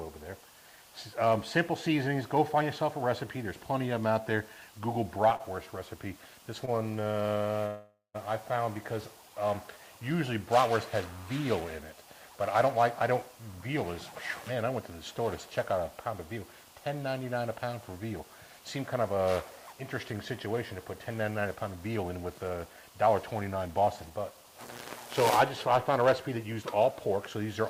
over there. Um, simple seasonings. Go find yourself a recipe. There's plenty of them out there. Google bratwurst recipe. This one uh, I found because um, usually bratwurst has veal in it, but I don't like. I don't veal is man. I went to the store to check out a pound of veal. 10.99 a pound for veal seemed kind of a interesting situation to put 10.99 a pound of veal in with uh, a twenty nine Boston butt. So I just I found a recipe that used all pork. So these are